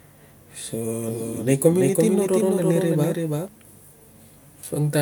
So, nei komiuniti no roron ani rivap asuang